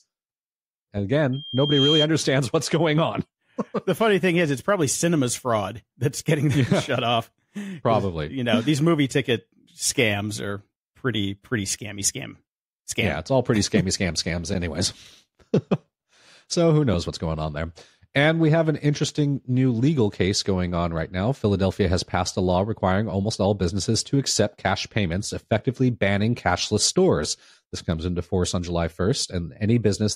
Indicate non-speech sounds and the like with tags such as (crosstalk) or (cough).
And again, nobody really understands (laughs) what's going on. (laughs) the funny thing is, it's probably Sinemia's fraud that's getting them yeah, shut off. Probably. You know, these movie ticket scams are pretty, pretty scammy scam. Scam. Yeah, it's all pretty scammy scam scams, anyways. (laughs) So who knows what's going on there. And we have an interesting new legal case going on right now. Philadelphia has passed a law requiring almost all businesses to accept cash payments, effectively banning cashless stores. This comes into force on July 1st, and any business